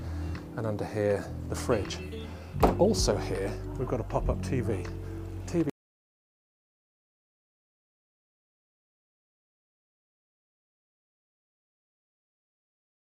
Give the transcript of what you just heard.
And under here, the fridge. Also here, we've got a pop-up TV. TV